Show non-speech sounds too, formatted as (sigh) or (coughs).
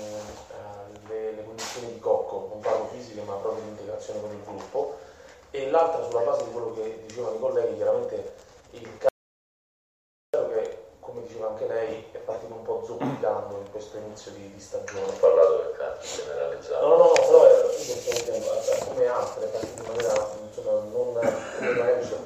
mh, (coughs) eh, le, le, condizioni di cocco, non parlo fisiche ma proprio di integrazione con il gruppo. E l'altra sulla base di quello che dicevano i colleghi, chiaramente il avversario che come diceva anche lei, è partito un po' zoppicando in questo inizio di, di stagione. Ho parlato del calcio generalizzato. No, no, no, però è partito come altre, è partito in maniera insomma, non come magari